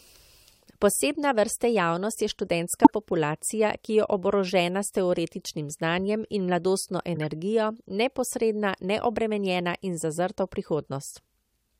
Posebne vrste javnost je študentska populacija, ki je oborožena s teoretičnim znanjem in mladostno energijo, neposredna, neobremenjena in zazrta v prihodnost.